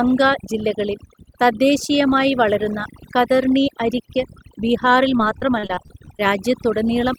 ബങ്ക ജില്ലകളിൽ തദ്ദേശീയമായി വളരുന്ന കതർണി അരിക്ക് ബീഹാറിൽ മാത്രമല്ല, രാജ്യത്തുടനീളം